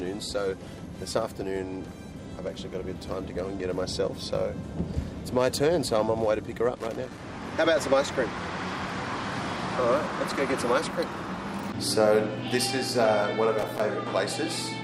so this afternoon I've actually got a bit of time to go and get her myself, so it's my turn, so I'm on my way to pick her up right now. How about some ice cream? All right, let's go get some ice cream. So this is uh, one of our favourite places,